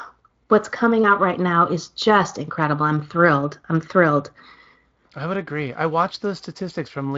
what's coming out right now is just incredible. I'm thrilled. I'm thrilled. I would agree. I watched those statistics from